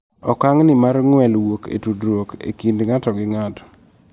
Okang' ni mar ng'wel wuok e tudruok e kind ng�ato gi ng�ato